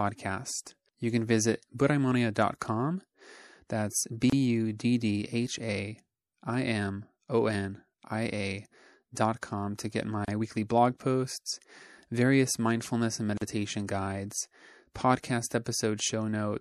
podcast. You can visit buddhaimonia.com. That's B U D D H A I M O N I A.com to get my weekly blog posts various mindfulness and meditation guides, podcast episode show notes,